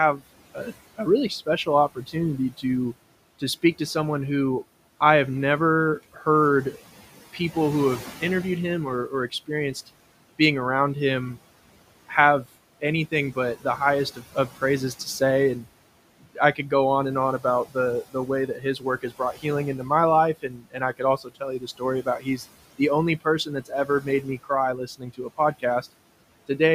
have a, a really special opportunity to to speak to someone who I have never heard people who have interviewed him or, or experienced being around him have anything but the highest of, of praises to say. And I could go on and on about the the way that his work has brought healing into my life, and and I could also tell you the story about he's the only person that's ever made me cry listening to a podcast. Today,